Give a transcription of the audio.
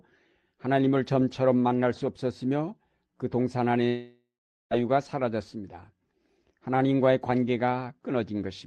하나님을 점처럼 만날 수 없었으며 그 동산 안에서 자유가 사라졌습니다. 하나님과의 관계가 끊어진